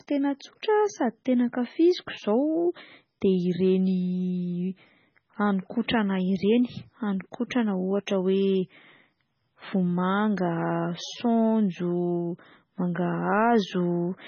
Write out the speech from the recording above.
tena tsotra sady tena ankafiziko izao de ireny haninkotrana ireny, haninkotrana ohatra hoe: vomanga, saonjo, mangahazo,